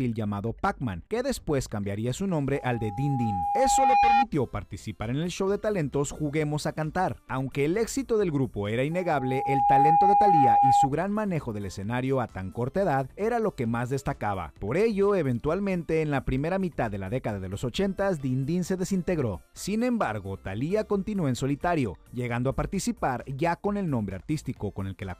llamado Pac-Man, que después cambiaría su nombre al de Din Din. Eso le permitió participar en el show de talentos Juguemos a Cantar. Aunque el éxito del grupo era innegable, el talento de Thalía y su gran manejo del escenario a tan corta edad era lo que más destacaba. Por ello, eventualmente, en la primera mitad de la década de los 80, Din se desintegró. Sin embargo, Thalía continuó en solitario, llegando a participar ya con el nombre artístico con el que la